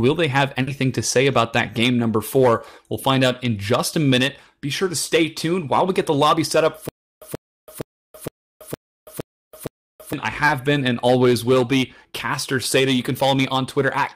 Will they have anything to say about that game number four? We'll find out in just a minute. Be sure to stay tuned while we get the lobby set up in. I have been and always will be Caster Seda. You can follow me on Twitter at